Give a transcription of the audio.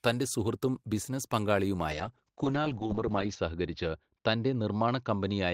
തന്റെ സുഹൃത്തും ബിസിനസ് പങ്കാളിയുമായ കുനാൽ ഗൂമറുമായി സഹകരിച്ച് തന്റെ നിർമ്മാണ കമ്പനിയായ